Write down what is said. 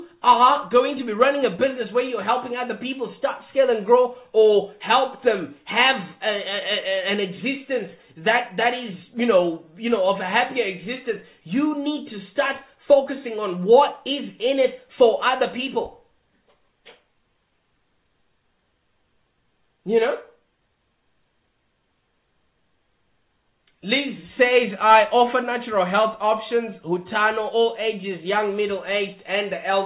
are going to be running a business where you're helping other people start, scale, and grow, or help them have a, a, a, an existence that that is, you know, you know, of a happier existence, you need to start focusing on what is in it for other people. You know. Liz says, I offer natural health options Hutano, all ages, young, middle aged, and the